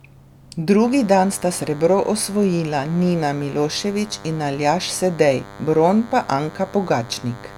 Drugi dan sta srebro osvojila Nina Milošević in Aljaž Sedej, bron pa Anka Pogačnik.